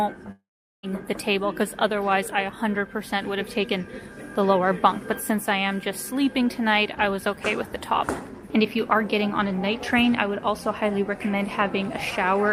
won't needing the table because otherwise I 100% would have taken the lower bunk but since I am just sleeping tonight I was okay with the top. And if you are getting on a night train, I would also highly recommend having a shower